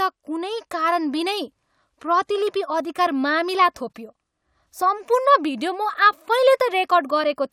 त कुनै कारणबिनै प्रतिलिपि अधिकार मामिला थोपियो। सम्पूर्ण भिडियो म आफैले त रेकर्ड गरेको